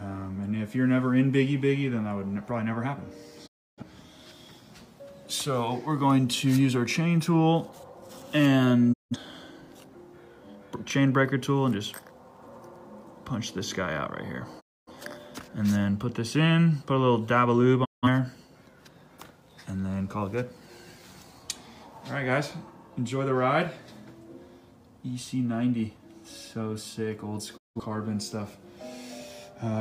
um, and if you're never in biggie biggie then that would probably never happen so we're going to use our chain tool and chain breaker tool and just punch this guy out right here. And then put this in, put a little dab of lube there, and then call it good. All right, guys, enjoy the ride. EC90, so sick, old school carbon stuff.